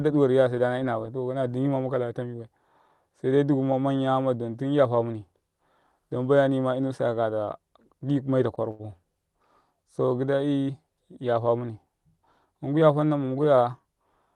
wayatakau